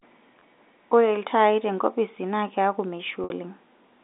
Ore iltaai tenkopisi naa keeku meishu oleng'.